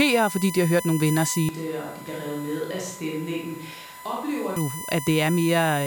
fordi de har hørt nogle venner sige det, og de bliver revet med af stemningen. Oplever du, at det er mere